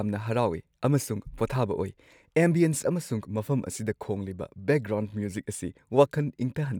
ꯌꯥꯝꯅ ꯍꯔꯥꯎꯏ ꯑꯃꯁꯨꯡ ꯄꯣꯊꯥꯕ ꯑꯣꯏ, ꯑꯦꯝꯕꯤꯑꯦꯟꯁ ꯑꯃꯁꯨꯡ ꯃꯐꯝ ꯑꯁꯤꯗ ꯈꯣꯡꯂꯤꯕ ꯕꯦꯛꯒ꯭ꯔꯥꯎꯟꯗ ꯃ꯭ꯌꯨꯖꯤꯛ ꯑꯁꯤ ꯋꯥꯈꯟ ꯏꯪꯊꯍꯟꯕ